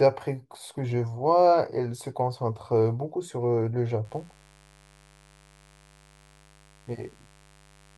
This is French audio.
d'après ce que je vois, elle se concentre euh, beaucoup sur euh, le Japon. Et,